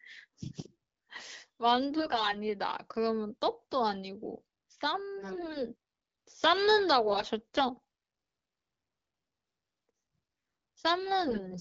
만두가 아니다. 그러면 떡도 아니고, 삶는, 삶는다고 하셨죠? 삶는